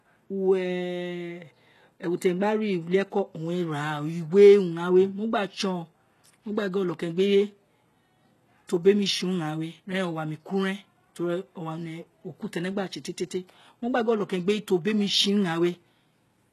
ewu ti emi gba re uli-eko owun e raa iweurun ghan we mo gba son mo gba gin mo gin onokeren eju eyi we o be mi se urun ghan we ira erem owa mi ku ren tori owa ene oku tiene gba se tietie ino gba gin ono keren ti o be se urun ghan re